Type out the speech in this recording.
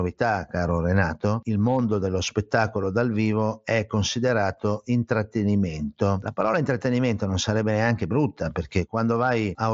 novità, caro Renato, il mondo dello spettacolo dal vivo è considerato intrattenimento. La parola intrattenimento non sarebbe neanche brutta, perché quando vai a un